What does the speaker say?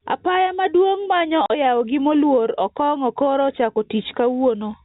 Apaya maduong` manyo oyao gi moluor Okong`o koro ochako tich kawuono